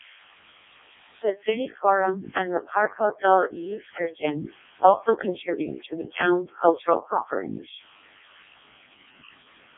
The City Forum and the Parkhotel Euskirchen also contribute to the town's cultural offerings.